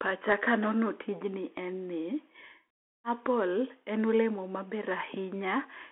pacha kanono tijni en ni apple en olemo maber ahinya